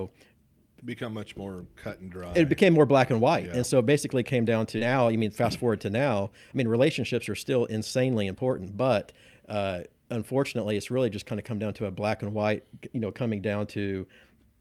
become much more cut and dry. It became more black and white. Yeah. And so basically came down to now, I mean, fast forward to now, I mean, relationships are still insanely important, but uh, unfortunately, it's really just kind of come down to a black and white, you know, coming down to